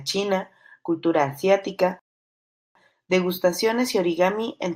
china, cultura asiática, degustaciones y origami,